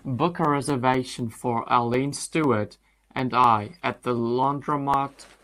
Book a reservation for arlene stewart and I at The Laundromat